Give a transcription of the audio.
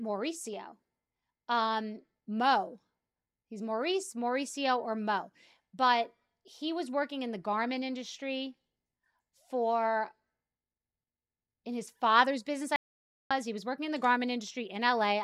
Mauricio. Um, Mo. He's Maurice, Mauricio, or Mo. But he was working in the garment industry for in his father's business, I was. He was working in the garment industry in LA.